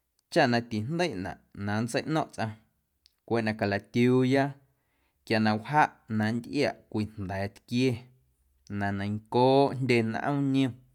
chaꞌ na tijndeiꞌnaꞌ na nntseiꞌno̱ⁿꞌ tsꞌaⁿ cweꞌ na calatiuuya quia na wjaꞌ na nntꞌiaꞌ cwii jnda̱a̱ tquie na neiⁿncooꞌ jndye nꞌoom niom